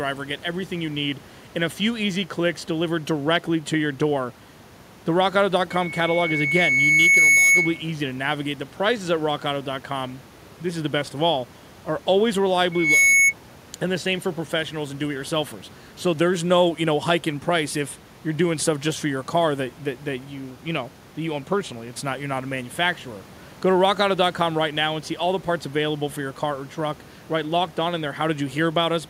driver, get everything you need in a few easy clicks delivered directly to your door. The rockauto.com catalog is again unique and remarkably easy to navigate. The prices at rockauto.com, this is the best of all, are always reliably low and the same for professionals and do-it-yourselfers. So there's no, you know, hike in price if you're doing stuff just for your car that that, that you, you know, that you own personally. It's not you're not a manufacturer. Go to rockauto.com right now and see all the parts available for your car or truck. Right locked on in there. how did you hear about us